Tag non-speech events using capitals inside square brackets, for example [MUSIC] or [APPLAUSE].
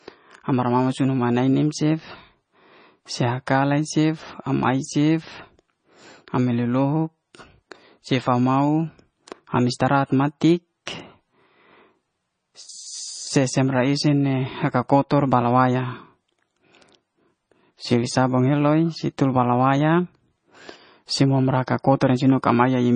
am ra'manan sura na'ini ma ini cef se ha kalai cef, am ai cef am me lo'lohok sefa mau am istarahat matik [HESITATION] se- sem ra'esa ne haka kotor bala wayah se lo sabun hel'loy situl bala waya. semon ra'ka kotor ya kamaya yu